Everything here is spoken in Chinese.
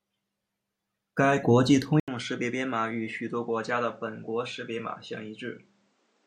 该国际通用识别编码与许多国家的本国识别码相一致。